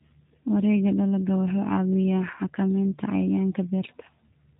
Wareegga dalagga wuxuu caawiyaa xakameynta cayayaanka beerta.